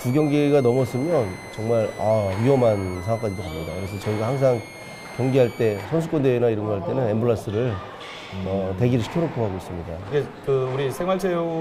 두 경기가 넘었으면 정말 아, 위험한 상황까지도 갑니다. 그래서 저희가 항상 경기할 때 선수권 대회나 이런 거 할 때는 앰뷸런스를 음. 어, 대기를 시켜놓고 하고 있습니다. 이게 그 우리 생활체육